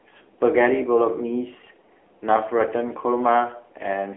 Spaghetti Bolognese Navratan Korma and